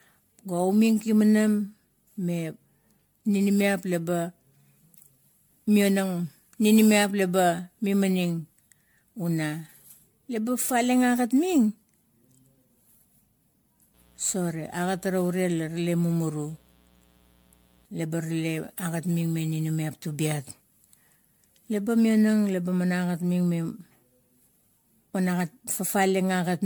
Ga aming kimanam, me ninimiap leba mionang, ninimiap leba minaning una. Leba fafale ang agat ming, sore agat tara ure la tale mumuru, laba tale agat ming me inamaniap tubiat. Leba miona leba man agat ming me, agat fafale ang agat